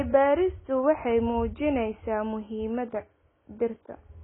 Cilmi-baaristu waxay muujinaysaa muhiimada dhirta.